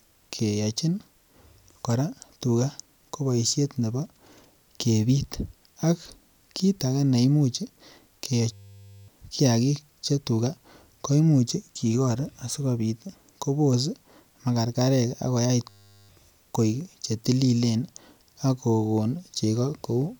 keyochi Koraa tugaa ko boishet nebo kepit ak kit age neimuch keyochi kiyakik che tugaa ko imuch kikor asikopit Kobos magargarek akoyai koik chetililen ak kokon cheko kou